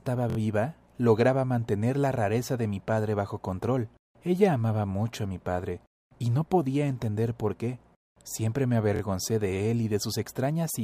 estaba viva, lograba mantener la rareza de mi padre bajo control. Ella amaba mucho a mi padre, y no podía entender por qué. Siempre me avergoncé de él y de sus extrañas